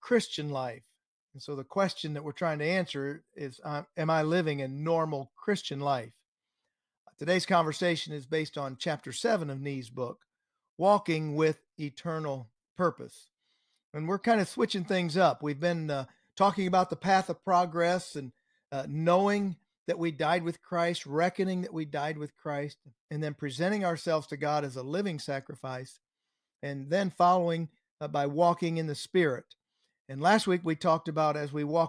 Christian life. And so the question that we're trying to answer is uh, Am I living a normal Christian life? Today's conversation is based on chapter seven of Nee's book, Walking with Eternal Purpose. And we're kind of switching things up. We've been uh, talking about the path of progress and uh, knowing that we died with Christ, reckoning that we died with Christ, and then presenting ourselves to God as a living sacrifice, and then following uh, by walking in the Spirit. And last week we talked about as we walk